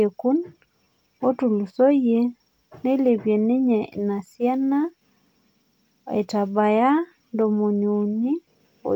kekun otulusoyie nilpie ninye ina siana aitabaya ntomoni uni